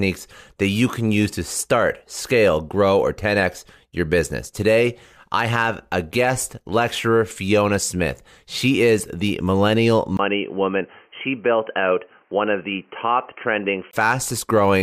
techniques that you can use to start, scale, grow, or 10x your business. Today, I have a guest lecturer, Fiona Smith. She is the millennial money woman. She built out one of the top trending, fastest growing